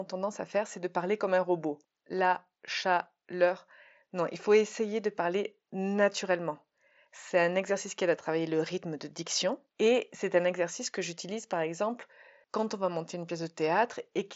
ont tendance à faire, c'est de parler comme un robot. La leur. Non, il faut essayer de parler naturellement. C'est un exercice qui aide à travailler le rythme de diction et c'est un exercice que j'utilise par exemple quand on va monter une pièce de théâtre et